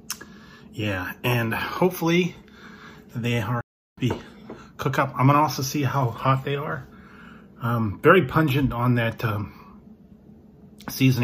yeah, and hopefully they are be cook up. I'm gonna also see how hot they are. Um, very pungent on that um, seasoning.